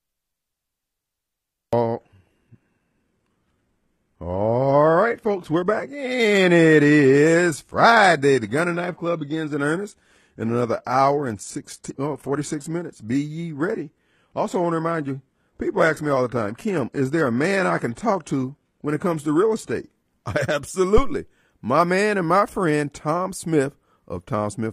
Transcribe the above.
Oh. All right, folks, we're back, and it is Friday. The Gun and Knife Club begins in earnest in another hour and 16, oh, 46 minutes. Be ye ready. Also, want to remind you, people ask me all the time, Kim, is there a man I can talk to when it comes to real estate? Absolutely. My man and my friend, Tom Smith of Tom Smith